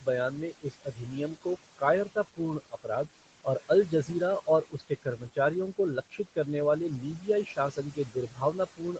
बयान में, इस अधिनियम को 'कायरतापूर्ण अपराध' और 'अल जज़ीरा और उसके कर्मचारियों को लक्षित करने वाले लीबियाई शासन के दुर्भावनापूर्ण अभियान